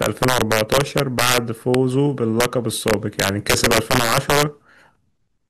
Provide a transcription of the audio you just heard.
2014 بعد فوزه باللقب السابق يعني كسب 2010